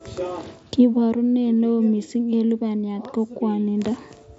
koborunet neo missing eng lubaniat ko ngwonindo